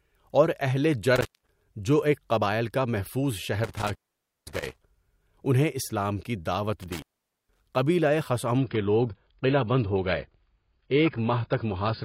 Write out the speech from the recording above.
اور اہل جرش جو ایک قبائل کا محفوظ شہر انہیں اسلام کی دعوت قبیلۂ خَثعَم کے لوگ قلعہ بند ہو گئے۔ ایک ماہ تک محاصرہ